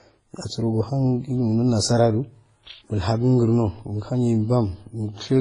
asuro nohan illum non nasarado ui hagun ngurno im bam